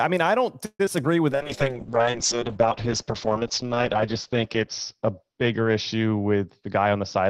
I mean, I don't disagree with anything Ryan said about his performance tonight. I just think it's a bigger issue with the guy on the